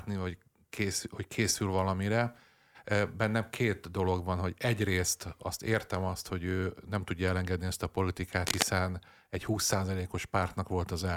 hogy, kész, hogy készül valamire, bennem két dolog van, hogy egyrészt azt értem azt, hogy ő nem tudja elengedni ezt a politikát, hiszen egy 20%-os pártnak volt az